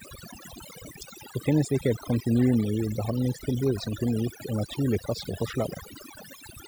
Det finnes ikke et kontinuum i behandlingstilbudet som kunne gitt en naturlig plass for forslaget.